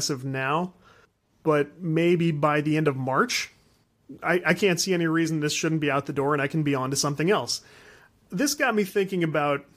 now but maybe by the end of March, I, I can't see any reason this shouldn't be out the door and I can be on to something else. This got me thinking about.